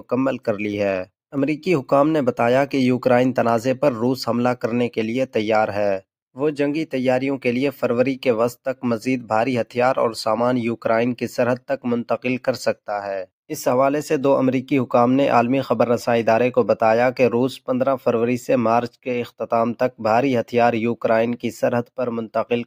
मुकम्मल कर ली है अमरीकी हुकाम ने बताया कि यूक्रेन तनाज़े पर रूस हमला करने के लिए तैयार है वो जंगी तैयारियों के लिए फरवरी के वस्त तक मजीद भारी हथियार और सामान यूक्राइन की सरहद तक मुंतकिल कर सकता है इस हवाले से दो अमरीकी हुकाम ने आलमी ख़बर रसा इदारे को बताया कि रूस पंद्रह फरवरी से मार्च के अख्ताम तक भारी हथियार यूक्राइन की सरहद पर मुंतकिल